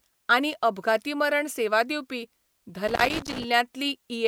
आनी अपघाती मरण सेवा दिवपी, धलाई जिल्ल्यांतलीं